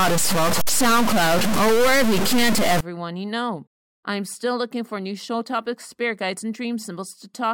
Goddessvault, SoundCloud, or wherever you can to everyone you know. I'm still looking for new show topics, spirit guides, and dream symbols to talk